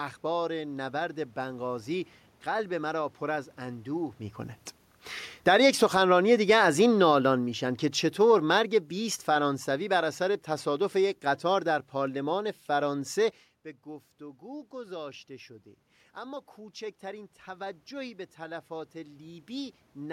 اخبار نبرد بنغازی قلب مرا پر از اندوه میکند در یک سخنرانی دیگه از این نالان میشن که چطور مرگ 20 فرانسوی بر اثر تصادف یک قطار در پارلمان فرانسه به گفتگو گذاشته شده اما کوچکترین توجهی به تلفات لیبی